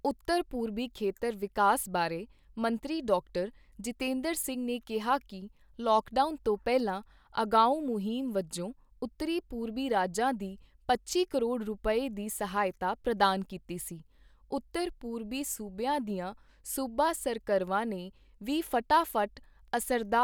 ਉੱਤਰ ਪੂਰਬੀ ਖੇਤਰ ਵਿਕਾਸ ਬਾਰੇ ਮੰਤਰੀ ਡਾਕਟਰ ਜਤਿੰਦਰ ਸਿੰਘ ਨੇ ਕਿਹਾ ਕਿ, ਲਾਕਡਾਊਨ ਤੋਂ ਪਹਿਲਾਂ ਅਗਾਊ਼਼ਂ ਮੁਹਿੰਮ ਵਜੋਂ ਉੱਤਰੀ ਪੂਰਬੀ ਰਾਜਾਂ ਦੀ ਪੱਚੀ ਕਰੋੜ ਰੁਪਏ, ਦੀ ਸਹਾਇਤਾ ਪ੍ਰਦਾਨ ਕੀਤੀ ਸੀ, ਉੱਤਰ ਪੂਰਬੀ ਸੂਬਿਆਂ ਦੀਆਂ ਸੂਬਾ ਸਰਕਰਵਾਂ ਨੇ ਵੀ ਫਟਾ ਫੱਟ ਅਸਰਦਾਰ